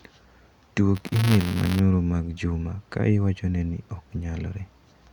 Duok imel manyoro mag Juma ka iwacho ne ni ok nyalre.